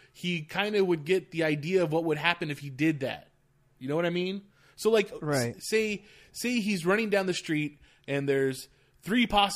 he kind of would get the idea of what would happen if he did that. You know what I mean? So like right. S- say say he's running down the street and there's three